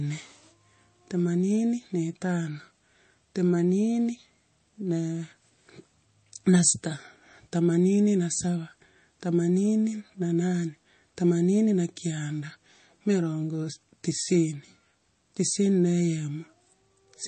ene themanini na etano, themanini na na sita, themanini na saba, themanini na nane, themanini na kianda, emerongo gose tisini, tisini na eyemo